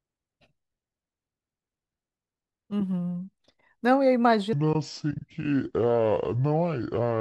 uhum. Não, eu imagino assim que a, não, a, a